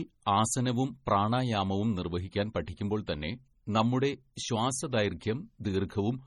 ആസനവും പ്രാണായാമവും നിർവ്വഹിക്കാൻ പഠിക്കുമ്പോൾ തന്നെ നമ്മുടെ ശ്വാസദൈർഘ്യം ദീർഘവും